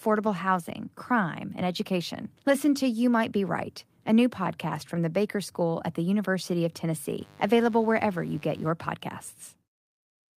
affordable housing, crime, and education. Listen to You Might Be Right, a new podcast from the Baker School at the University of Tennessee, available wherever you get your podcasts.